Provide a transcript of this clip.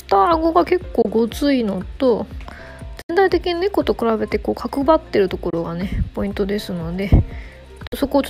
下顎が結構ごついのと全体的に猫と比べてこう角張ってるところがねポイントですのでそこをちょっ